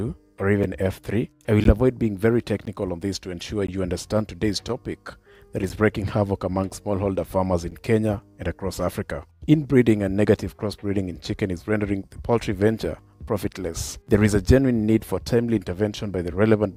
or even F3. I will avoid being very technical on this to ensure you understand today's topic that is breaking havoc among smallholder farmers in Kenya and across Africa. Inbreeding and negative crossbreeding in chicken is rendering the poultry venture profitless. There is a genuine need for timely intervention by the relevant